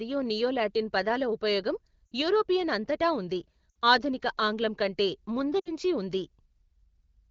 మరియు neo Latin పదాల ఉపయోగం యూరోపియన్ అంతటా ఉంది, ఆధునిక ఆంగ్లం కంటే ముందు నుంచి ఉంది.